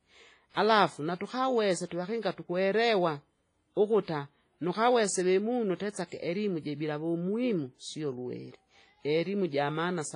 Alafu natukawese twivakinga tukwerewa! ukuta nukawese vimunu utesake elimu ijbila wumuhimu, sio lweri, ielimu jamana